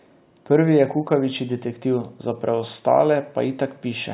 Prvi je kukavičji detektiv, za preostale pa itak piše.